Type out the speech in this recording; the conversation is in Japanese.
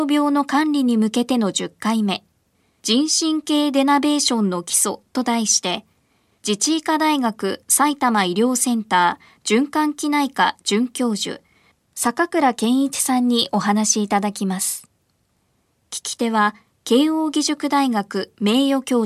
病の管理に向けての10回目人身系デナベーションの基礎と題して、自治医科大学埼玉医療センター循環器内科准教授、坂倉健一さんにお話いただきます。聞き手は、慶應義塾大学名誉教